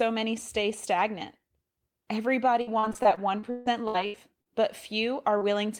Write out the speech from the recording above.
many stay stagnant. Everybody wants that 1% life, but few are willing to